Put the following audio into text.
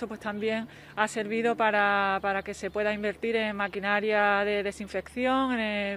pues también ha servido para, para que se pueda invertir en maquinaria de desinfección